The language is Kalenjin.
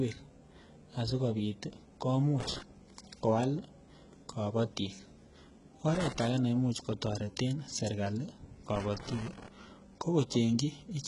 asikobit ii komuch koal kabatik oret age ne Imuch kotoreten serkali kabatik ko kochengji